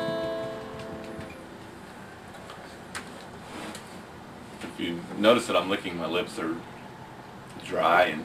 If you notice that I'm licking my lips, they're dry and